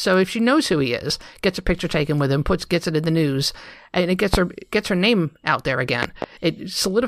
so, if she knows who he is, gets a picture taken with him, puts gets it in the news, and it gets her gets her name out there again. It solidifies